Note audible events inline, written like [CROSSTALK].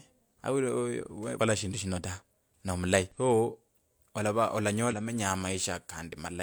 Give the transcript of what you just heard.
[HESITATION] au khukhola shindu shino ta no mulayi so alava alanyola alamenya maisha kandi malayi.